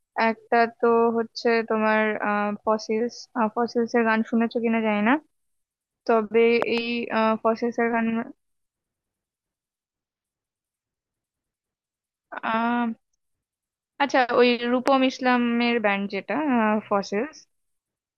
একটা তো হচ্ছে তোমার আহ ফসিলস ফসিলস এর গান শুনেছো কিনা জানি না তবে এই ফসিলস এর গান আহ আচ্ছা ওই রূপম ইসলামের ব্যান্ড যেটা ফসেলস